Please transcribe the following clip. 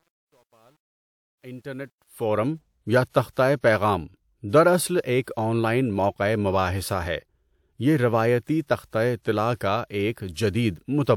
Chopal, internet forum یا تختۂ پیغام دراصل ایک آن لائن موقعۂ مباحثہ ہے، یہ روایتی تختۂ اطلاع کا ایک جدید